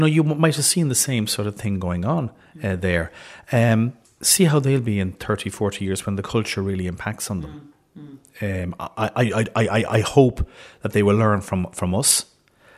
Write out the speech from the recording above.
know, you might have seen the same sort of thing going on uh, mm-hmm. there. Um, see how they'll be in 30, 40 years when the culture really impacts on them. Mm-hmm. Um, I, I, I, I hope that they will learn from, from us